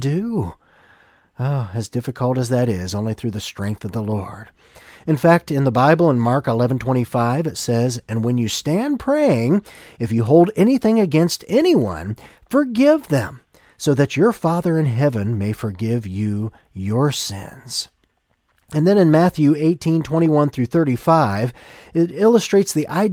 do. Oh, as difficult as that is, only through the strength of the Lord. In fact, in the Bible in Mark 11:25 it says, "And when you stand praying, if you hold anything against anyone, forgive them, so that your Father in heaven may forgive you your sins. And then in Matthew 18, 21 through 35, it illustrates the